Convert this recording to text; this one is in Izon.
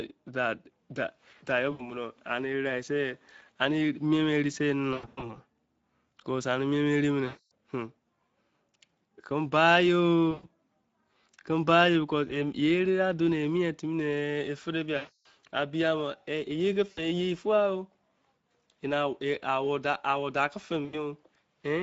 ani seri ere kpo nara kuro. keme baye. keme. baye cause ere a. do. ne ye ke fai ye fei oh. Awon- dan- ke fei- ni